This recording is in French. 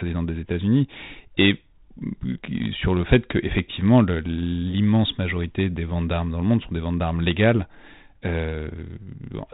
président des États-Unis. Et sur le fait que effectivement l'immense majorité des ventes d'armes dans le monde sont des ventes d'armes légales